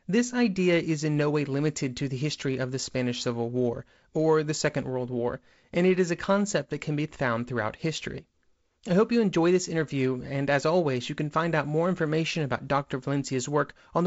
This idea is in no way limited to the history of the Spanish Civil War or the Second World War, and it is a concept that can be found throughout history. I hope you enjoy this interview, and as always, you can find out more information about Dr. Valencia's work on